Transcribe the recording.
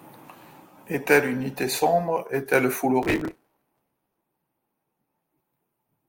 Est-elle unité sombre ? est-elle foule horrible ?